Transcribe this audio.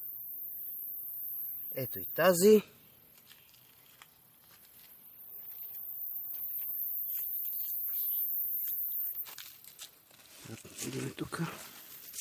Ето и тази. Идем тук.